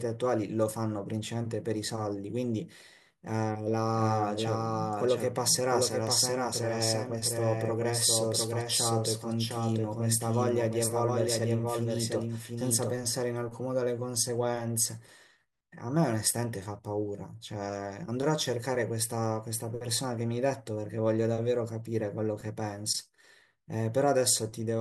attuali lo fanno principalmente per i soldi. Quindi eh, la- cioè, quello che passerà sarà sempre questo progresso sfacciato e continuo, questa voglia di evolversi all'infinito senza pensare in alcun modo alle conseguenze. A me onestamente fa paura, cioè andrò a cercare questa, questa persona che mi hai detto perché voglio davvero capire quello che pensa. Eh, però adesso ti